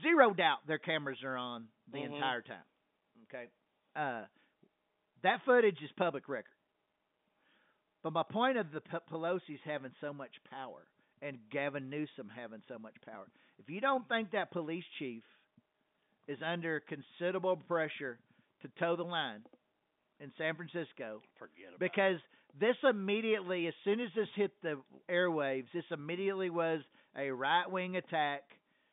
zero doubt their cameras are on the mm-hmm. entire time. Okay, uh, that footage is public record. But my point of the P- Pelosi's having so much power and Gavin Newsom having so much power. If you don't think that police chief is under considerable pressure to toe the line in San Francisco, forget about because it. this immediately, as soon as this hit the airwaves, this immediately was a right wing attack